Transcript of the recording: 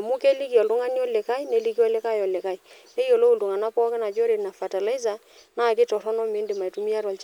amu keliki oltungani olikae neliki olikake olikae neyiolou iltunganak pooki ajo ore ina fertilizer naa kitorono midim aitumia